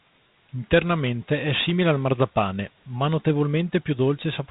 Internamente è simile al marzapane ma notevolmente più dolce e